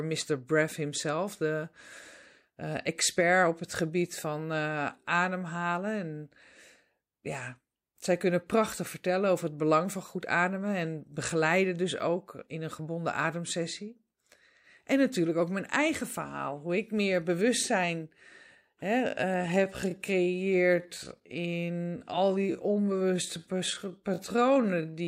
Mr. Breath himself, de eh, expert op het gebied van eh, ademhalen. En ja, zij kunnen prachtig vertellen over het belang van goed ademen en begeleiden dus ook in een gebonden ademsessie. En natuurlijk ook mijn eigen verhaal. Hoe ik meer bewustzijn hè, eh, heb gecreëerd in al die onbewuste patronen